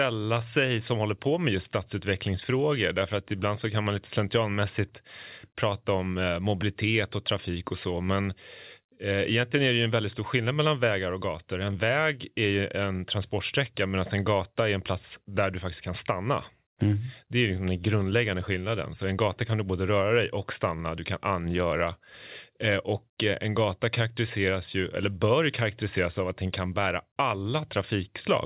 ställa sig som håller på med just stadsutvecklingsfrågor. Därför att ibland så kan man lite slentrianmässigt prata om eh, mobilitet och trafik och så. Men eh, egentligen är det ju en väldigt stor skillnad mellan vägar och gator. En väg är ju en transportsträcka medan en gata är en plats där du faktiskt kan stanna. Mm. Det är liksom den grundläggande skillnaden. Så en gata kan du både röra dig och stanna, du kan angöra. Eh, och eh, en gata karaktäriseras ju, eller bör karaktäriseras av att den kan bära alla trafikslag.